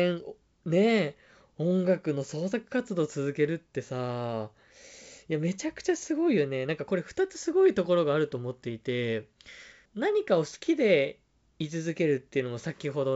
年、ね、音楽の創作活動続けるってさ、いや、めちゃくちゃすごいよね。なんかこれ2つすごいところがあると思っていて、何かを好きで居続けるっていうのも先ほど